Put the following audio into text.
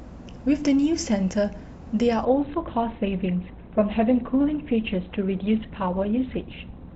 with the new centre there are also cost savings from having cooling features to reduce power usage